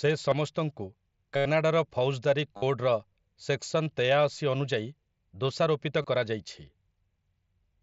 ସେସମସ୍ତଙ୍କୁ କାନାଡାର ଫୌଜଦାରୀ କୋଡ୍‌ର ସେକ୍‌ସନ ତେୟାଅଶୀ ଅନୁଯାୟୀ ଦୋଷାରୋପିତ କରାଯାଇଛି ।